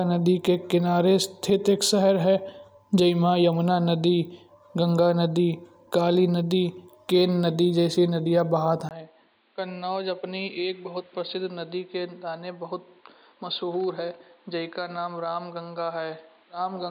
नदी के किनारे स्थित शहर है जय माँ यमुना नदी गंगा नदी काली नदी के नदी जैसी नदियां बहत ह। कन्नौज अपनी एक बहुत प्रसिद्ध नदी के ताने बहुत मशहूर है जय का नाम रामगंगा है। राम